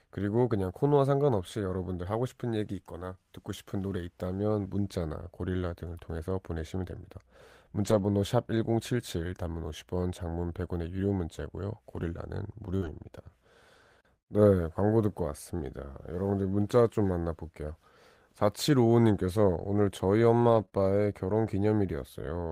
그리고 그냥 코너와 상관없이 여러분들 하고 싶은 얘기 있거나 듣고 싶은 노래 있다면 문자나 고릴라 등을 통해서 보내시면 됩니다. 문자 번호 샵 1077, 단문 50원, 장문 100원의 유료 문자고요. 고릴라는 무료입니다. 네, 광고 듣고 왔습니다. 여러분들 문자 좀 만나볼게요. 4755님께서 오늘 저희 엄마 아빠의 결혼 기념일이었어요.